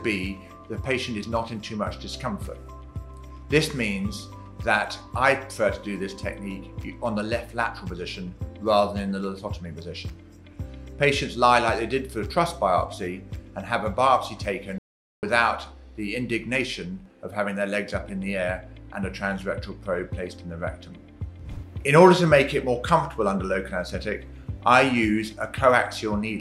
be the patient is not in too much discomfort. This means that I prefer to do this technique on the left lateral position rather than in the lithotomy position. Patients lie like they did for a TRUS biopsy and have a biopsy taken without the indignation of having their legs up in the air and a transrectal probe placed in the rectum. In order to make it more comfortable under local anaesthetic, I use a coaxial needle